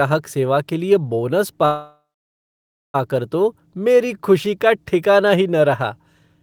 ग्राहक सेवा के लिए बोनस पाकर तो मेरी ख़ुशी का ठिकाना ही न रहा।